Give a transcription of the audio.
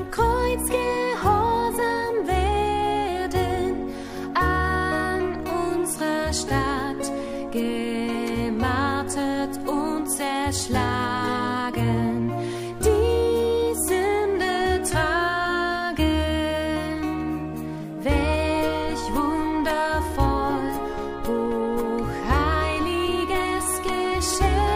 Kreuz gehorsam werden, an unserer Stadt gemartert und zerschlagen.